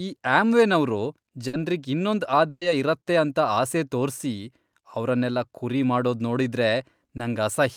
ಈ ಆಮ್ವೇನೋರು ಜನ್ರಿಗ್ ಇನ್ನೊಂದ್ ಆದಾಯ ಇರತ್ತೆ ಅಂತ ಆಸೆ ತೋರ್ಸಿ, ಅವ್ರನ್ನೆಲ್ಲ ಕುರಿ ಮಾಡೋದ್ ನೋಡಿದ್ರೆ ನಂಗ್ ಅಸಹ್ಯ